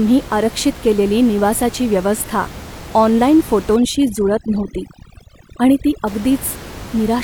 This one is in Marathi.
आम्ही आरक्षित केलेली निवासाची व्यवस्था ऑनलाइन फोटोंशी जुळत नव्हती आणि ती अगदीच